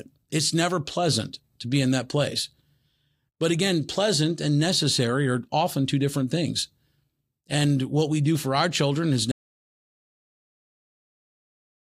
it. It's never pleasant to be in that place. But again, pleasant and necessary are often two different things. And what we do for our children is